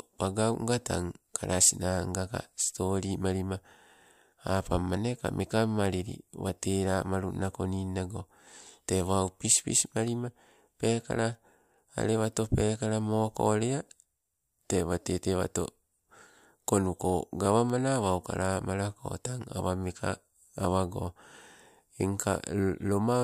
pagau nga tang kalas na nga stoli malima, apammaneka mekamalili wate lamalunna koni nnago te wau pispis malima, pekala alewa to pekala moko lea, te wete tewako konnuko gawa mmana kalamalako tang awa meka, awago engka loma